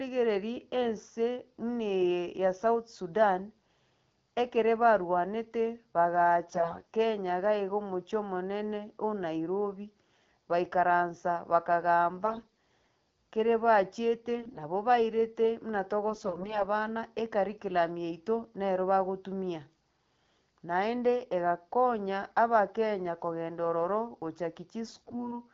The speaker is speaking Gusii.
okorigereria ense muna eye ya south sudan, ekere barwanete bagacha kenya iga iga omochie omonene o nairobi, baikaransa, bakagamba kere bachiete nabo bairete buna togosomia abana ecurriculum yaito nero bagotumia, naende egakonya abakenya kogenda ororo gochakia chisukuru,